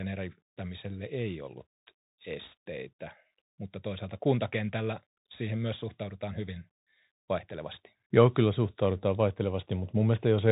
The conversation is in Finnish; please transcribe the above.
eriyttämiselle ei ollut esteitä, mutta toisaalta kuntakentällä siihen myös suhtaudutaan hyvin vaihtelevasti. Joo, kyllä suhtaudutaan vaihtelevasti, mutta mun mielestä jo se,